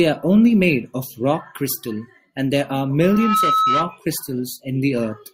They're only made of rock crystal, and there are millions of rock crystals in the earth.